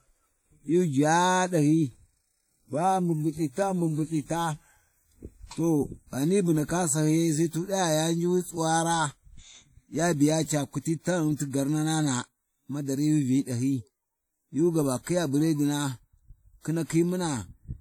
yu vya ɗhyi, ba a mbubulthita a mbulthita, to ghani bu ndaka sahyiyai sai tu ɗaya ya njuwi tsuwara, ya biya ca kuti taghin ti gwamana madari yu Vyi ɗahyi, yu gaba khiya Burodi na, khinakhi muna,